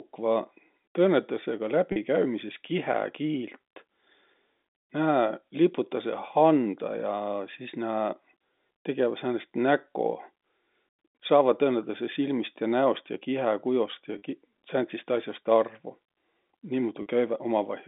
pruukvaq tõõnõtõõsõga läbikäümises kihäkiilt. Nääq liputasõq handa ja sis nääq tegeväq säänest näko. Saavaq tõõnõtõõsõ silmist ja näost ja kihäkujost ja ki- sääntsist as'ost arvo. Niimuudu käüväq umavaihõl